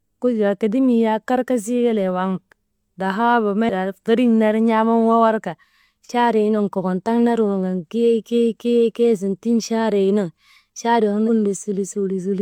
«hesitation». Kedimii yak kerkesee kelee waŋ dahaaba «hesitation» feriŋ ner n̰aaman wawarka, chaariinun kokon taŋ ner wurŋan kiya, kiya, kiya sun tiŋ chaarii nun chaarii waŋ n̰ogun lusi, lusi,